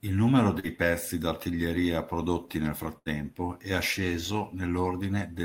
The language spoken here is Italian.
Il numero dei pezzi d'artiglieria prodotti nel frattempo è asceso nell'ordine